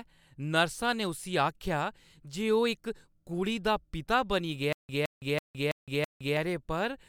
नर्सा ने उस्सी आखेआ जे ओह् इक कुड़ी दे पिता बनी गेआ चेह्‌रे उप्पर